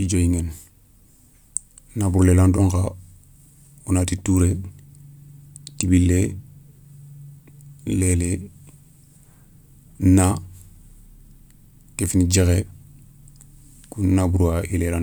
i diéwougnani. Nabourou lélanto nkha, wonati touré, tibilé, lélé, na, kéfini djékhé, kou ni nabourouwa i lélanto